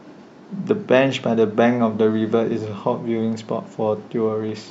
the bench by the bank of the river is A hot viewing spot for tourists